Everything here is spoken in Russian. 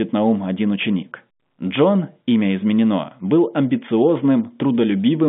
на ум один ученик. Джон, имя изменено, был амбициозным, трудолюбивым